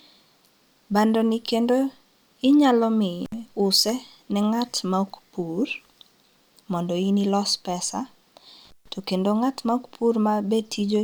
Bando ni kendo inya miye inya use ne ng'at mok pur mondo in ilos pesa. To kendo ng'at mok puir matije